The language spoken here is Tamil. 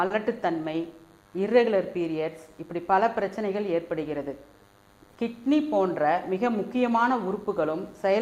மலட்டுத்தன்மை இர்ரெகுலர் பீரியட்ஸ் இப்படி பல பிரச்சனைகள் ஏற்படுகிறது கிட்னி போன்ற மிக முக்கியமான உறுப்புகளும்